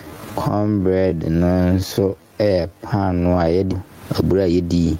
Corn bread no nso ɛyɛ panoo a yɛde no aburo a yɛdi na ayɛ saa